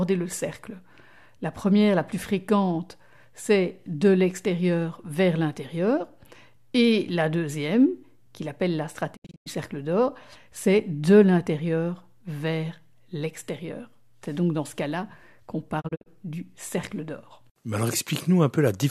le cercle. La première, la plus fréquente, c'est de l'extérieur vers l'intérieur. Et la deuxième, qu'il appelle la stratégie du cercle d'or, c'est de l'intérieur vers l'extérieur. C'est donc dans ce cas-là qu'on parle du cercle d'or alors explique-nous un peu la